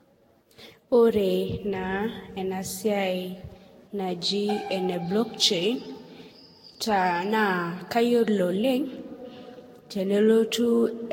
Ore na enasiai naji ene block chain na kayiolo oleng tenelotu